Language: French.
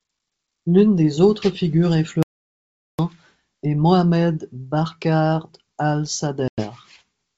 L'une des autres figures influentes est Mohammed Bakr al-Sadr.